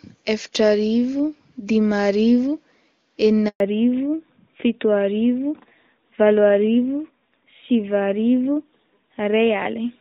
efatra arivo, dimy arivo, enina arivo, fito arivo, valo arivo, sivy arivo, ray aligny.